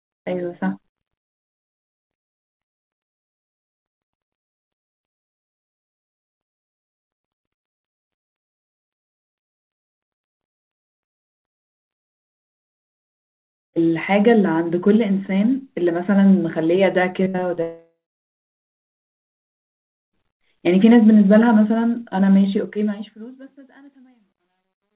ايوه صح الحاجة اللي عند كل انسان اللي مثلا مخلية ده كده وده يعني في ناس بالنسبة لها مثلا أنا ماشي أوكي معيش فلوس بس أنا تمام أنا